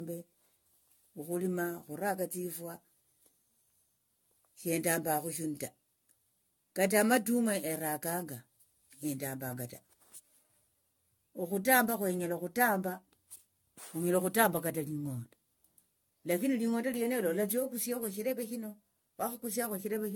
okhulima okhuraka tsifwa shendambakhu eshindu ta kata amatuma erakanga shendambanga ta okhutamba khwenyala okhutamba onyala okhutamba kata ling'ondo lakini ling'ondo lienelo olatsia okusiekho eshileve shino wakhakusiakhu eshileve